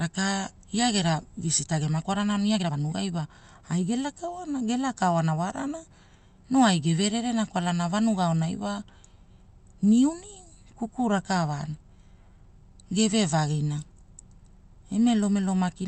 Raka, ia gera visita gema kwarana aonai ia gera vanuai wa. Ae gela kawana gela kawana warana? Nuai gevererena kwalana vanuga aonai wa. Niu niu, kuku raka- vanana geve vagina. Emelo melo